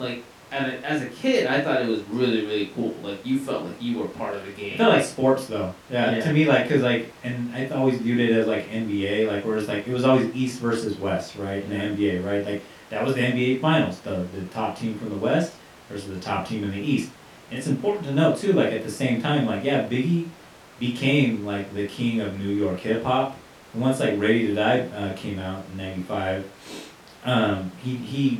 like a, as a kid, I thought it was really really cool. Like you felt like you were part of the game. I felt like sports though. Yeah, yeah. to me like because like and I always viewed it as like NBA like where it's like it was always East versus West right in yeah. the NBA right like that was the NBA finals the the top team from the West versus the top team in the East and it's important to note too like at the same time like yeah Biggie became like the king of New York hip hop and once like Ready to Die uh, came out in '95 um he he